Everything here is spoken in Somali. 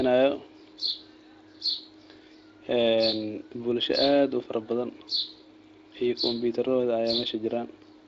hayo ee bulshaada aad ufara badan iyo computer rahoda aya mesha kujiran